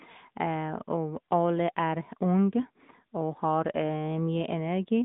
Og alle er unge og har mye energi.